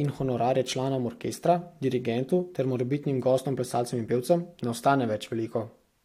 in honorarje članom orkestra, dirigentu ter morebitnim gostom plesalcem in pevcem, ne ostane več veliko.